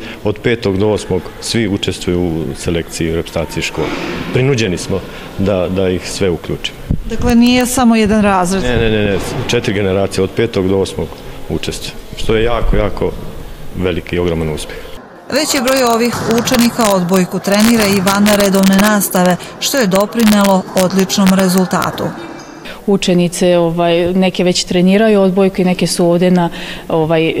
od 5. do 8. svi učestvuju u selekciji i repstaciji škole. Prinuđeni smo da, da ih sve uključimo. Dakle, nije samo jedan razred? Ne, ne, ne, ne četiri generacije od 5. do 8. učestvuju, što je jako, jako veliki i ogroman uspeh. Veći broj ovih učenika odbojku trenira i van redovne nastave, što je doprinelo odličnom rezultatu učenice ovaj, neke već treniraju odbojku i neke su ovde na ovaj, eh,